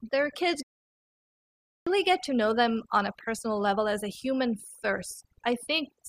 their kids Really get to know them on a personal level as a human first. I think